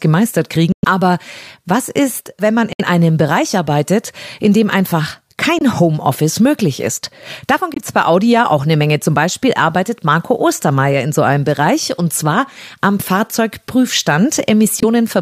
gemeistert kriegen. Aber was ist, wenn man in einem Bereich arbeitet, in dem einfach kein Homeoffice möglich ist. Davon gibt es bei Audi ja auch eine Menge. Zum Beispiel arbeitet Marco Ostermeier in so einem Bereich und zwar am Fahrzeugprüfstand Emissionen,